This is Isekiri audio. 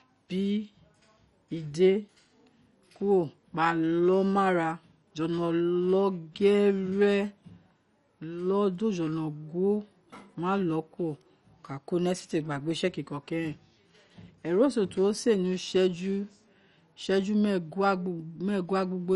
biri ide kuro gbalo miara jolo lọ ge̱re lo di o jolo guo wo ma lọ kuro, wo ka ko ni esete gba si ekukọ keren eroso ti wo se ̄ no useju useju meegua gbogbore